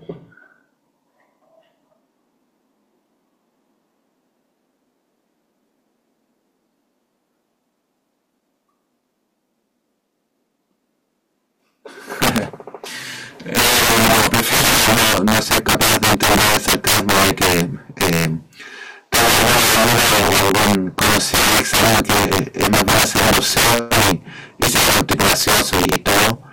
Eh, no, prefiero no, no ser capaz de entender el sarcasmo ya que eh, tengo algunos amigos o algún conocido ex amigo que eh, es más bien la segunda opción y, y si bien es un tipo gracioso y, y todo,